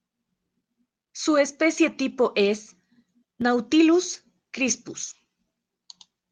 Su especie tipo es "Nautilus crispus".